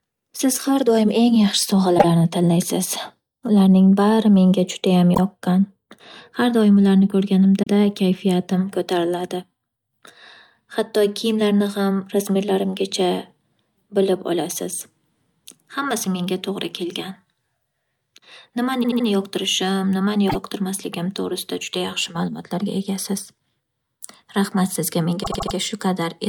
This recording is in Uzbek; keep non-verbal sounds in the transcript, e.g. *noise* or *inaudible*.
Siz har doim eng yaxshi sovg'alarni tanlaysiz. Ularning bari menga judayam yoqqan. Har doim ularni ko'rganimda kayfiyatim ko'tariladi. Hatto, kiyimlarni ham razmerlarimgacha bilib olasiz. Hammasi menga to'g'ri kelgan *noise* Nimani yoqtirishim, nimani yoqtirmasligim to'g'risida juda yaxshi ma'lumotlarga egasiz. Rahmat sizga menga shu qadar